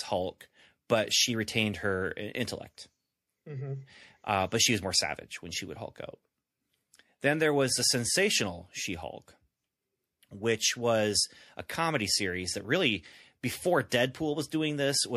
Hulk, but she retained her intellect. Mm-hmm uh, but she was more savage when she would Hulk out. Then there was the sensational She Hulk, which was a comedy series that really, before Deadpool was doing this, was